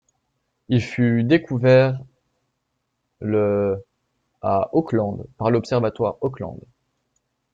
Il fut découvert le à Auckland par l'observatoire Auckland.